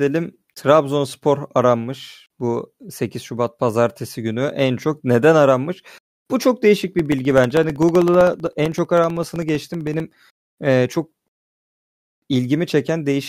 edelim. Trabzonspor aranmış bu 8 Şubat Pazartesi günü. En çok neden aranmış? Bu çok değişik bir bilgi bence. Hani Google'da en çok aranmasını geçtim. Benim, eee, çok ilgimi çeken,